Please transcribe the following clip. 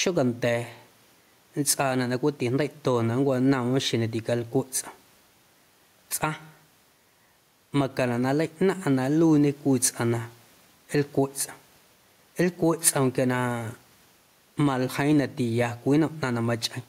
xocanda̱a̱ nntsꞌaanaꞌ na cweꞌ tijndeiꞌtonaꞌ nncwanoomꞌm xeⁿ na ticalcweꞌ tsꞌoom tsꞌaⁿ macaⁿnaꞌ na nleiꞌnaⁿꞌaⁿ na nluiiñe cwii tsꞌaⁿ nlcweꞌ tsꞌom, nlcweꞌ tsꞌoom quia na maljeiiⁿ na tiya cwii nnom na machꞌeeⁿ